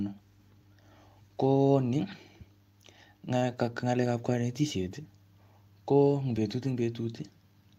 ano. Ko nii, um ng'alekap kanetisiet, ko ing betut eng betut,